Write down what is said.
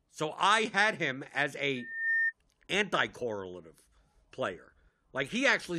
So I had him as a anti-correlative player. Like he actually